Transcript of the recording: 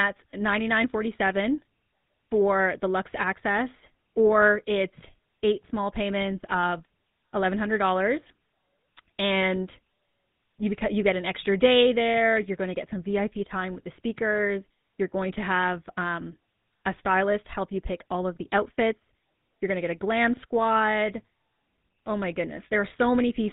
that's 9947 for the Lux Access, or it's eight small payments of $1,100. And you beca- you get an extra day there. You're going to get some VIP time with the speakers. You're going to have um, a stylist help you pick all of the outfits. You're going to get a glam squad. Oh my goodness, there are so many